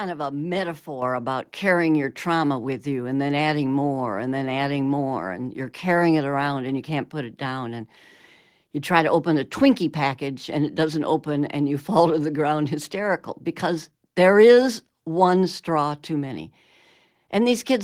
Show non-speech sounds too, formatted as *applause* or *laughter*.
of a metaphor about carrying your trauma with you and then adding more and then adding more, and you're carrying it around and you can't put it down. And you try to open a Twinkie package and it doesn't open, and you *laughs* fall to the ground hysterical because there is one straw too many. And these kids